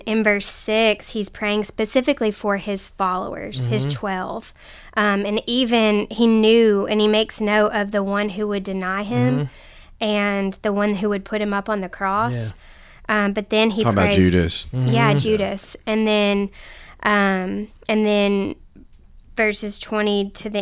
in verse six, he's praying specifically for his followers, mm-hmm. his twelve, um, and even he knew and he makes note of the one who would deny him, mm-hmm. and the one who would put him up on the cross. Yeah. Um, but then he Talk prays, about Judas, mm-hmm. yeah, Judas, and then um, and then verses twenty to the